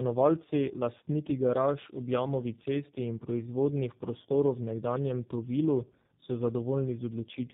Stanovalci, lastniki garaž ob Jamovi cesti in proizvodnih prostorov v nekdanjem Tovilu so zadovoljni z odločitvijo.